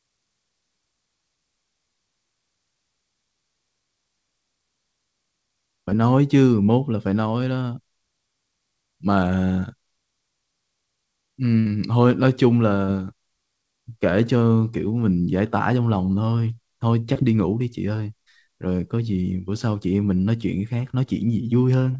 phải nói chứ mốt là phải nói đó mà ừm, thôi nói chung là kể cho kiểu mình giải tỏa trong lòng thôi thôi chắc đi ngủ đi chị ơi rồi có gì bữa sau chị em mình nói chuyện cái khác nói chuyện gì vui hơn